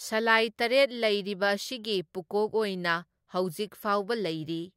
ꯁꯂꯥꯏ ꯇꯔꯦꯠ ꯂꯩꯔꯤꯕ ꯑꯁꯤꯒꯤ ꯄꯨꯀꯣꯛ ꯑꯣꯏꯅ ꯍꯧꯖꯤꯛ ꯐꯥꯎꯕ ꯂꯩꯔꯤ꯫